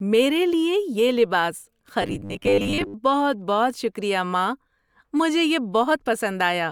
میرے لیے یہ لباس خریدنے کے لیے بہت بہت شکریہ، ماں! مجھے یہ بہت پسند آیا۔